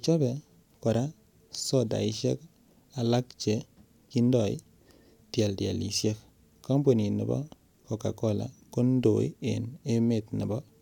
kochobe sodaisiek alak cheindoi tieltielisiek kampunini bo cocacola koindoi en emet ne bo